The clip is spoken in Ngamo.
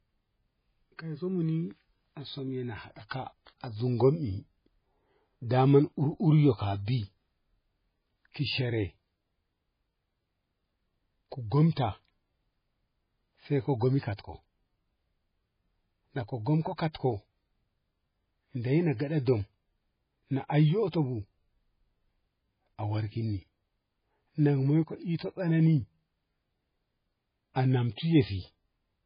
kai so muni a somini haɗa ka a zomgomi daman ur urya ka bi ki shere ka gomta sai ka gomta katko na ko gomta katko deiyi na geɗe dom na ai yoto bu a warkin ni na moiko ita tsanani a nemti yesi